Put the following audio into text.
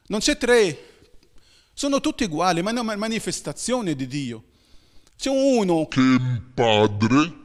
Non c'è tre, sono tutti uguali, ma è una manifestazione di Dio. C'è uno che è un padre,